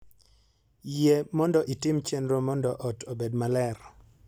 yie mondo itim chenro mondo ot obed maler